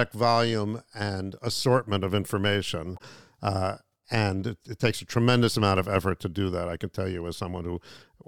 volume and assortment of information. Uh, and it, it, takes a tremendous amount of effort to do that. I can tell you, as someone who